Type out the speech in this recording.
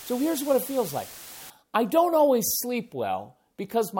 So here's what it feels like I don't always sleep well because my